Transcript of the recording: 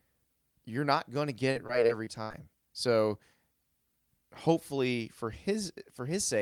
you're not going to get it right every time. So hopefully for his for his sake,